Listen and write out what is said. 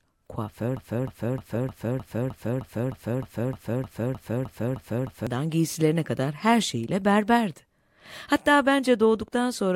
kuaför saçından giysilerine kadar her şeyiyle berberdi. Hatta bence doğduktan sonra